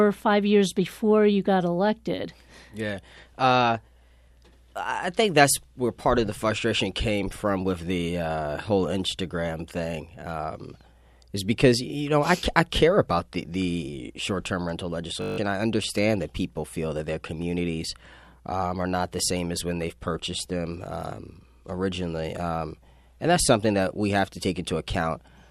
or five years before you got elected. Yeah. Uh, I think that's where part of the frustration came from with the uh, whole Instagram thing. Um, is because you know I, I care about the, the short-term rental legislation. I understand that people feel that their communities um, are not the same as when they've purchased them um, originally. Um, and that's something that we have to take into account.